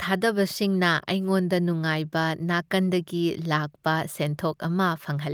ꯊꯥꯗꯕꯁꯤꯡꯅ ꯑꯩꯉꯣꯟꯗ ꯅꯨꯡꯉꯥꯏꯕ ꯅꯥꯀꯟꯗꯒꯤ ꯂꯥꯛꯄ ꯁꯦꯟꯊꯣꯛ ꯑꯃ ꯐꯪꯍꯜꯂꯦ꯫